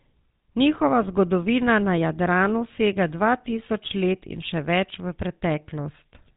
Njihova zgodovina na Jadranu sega dva tisoč let in še več v preteklost.